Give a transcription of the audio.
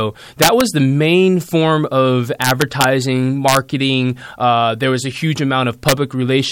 that was the main form of advertising, marketing. Uh, there was a huge amount of public relations